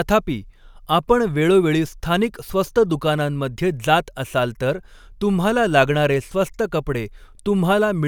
तथापि, आपण वेळोवेळी स्थानिक स्वस्त दुकानांमध्ये जात असाल तर तुम्हाला लागणारे स्वस्त कपडे तुम्हाला